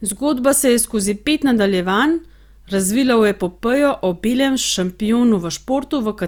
Zgodba se je skozi pet nadaljevanj razvila v epopejo o belem šampionu v športu, v